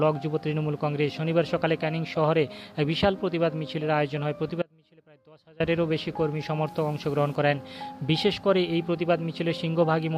block যুব তৃণমূল কংগ্রেস শনিবার সকালে ক্যানিং শহরে এক বিশাল প্রতিবাদ মিছিলের আয়োজন হয় প্রতিবাদ হাজারেরও বেশি কর্মী সমর্থক অংশগ্রহণ করেন বিশেষ করে এই প্রতিবাদ মিছিলে সিংহভাগী